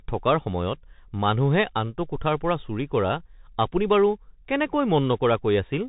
থকাৰ সময়ত মানুহে আনটো কোঠাৰ পৰা চুৰি কৰা আপুনি বাৰু কেনেকৈ মন নকৰাকৈ আছিল?